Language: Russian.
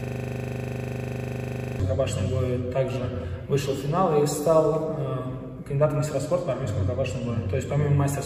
рукопашному бою, также вышел в финал и стал э, кандидатом мастера спорта по армейскому рукопашному бою. То есть помимо мастера